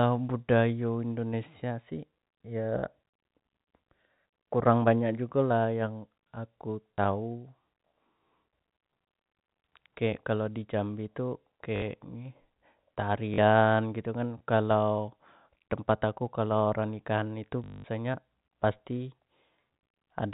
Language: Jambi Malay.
budaya indonesia sih ya kurang banyak juga lah yang aku tahu kek kalau di jambi itu kayak tarian gitu kan kalau tempat aku kalau orang nikahan itu biasanya pasti ada